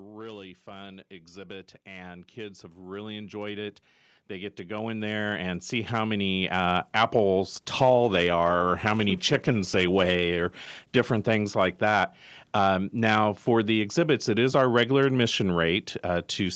really fun exhibit, and kids have really enjoyed it. They get to go in there and see how many uh, apples tall they are, or how many hmm. chickens they weigh, or different things like that. Um, now, for the exhibits, it is our regular admission rate uh, to